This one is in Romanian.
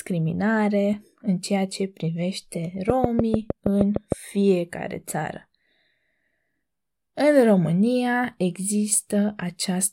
discriminare în ceea ce privește romii în fiecare țară. În România există această